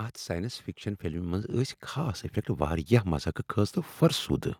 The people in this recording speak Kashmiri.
اتھ ساینس فکشن فلمہ منٛز ٲسۍ خاص افیکٹ واریاہ مضحکہ خیز تہٕ فرسودٕہ۔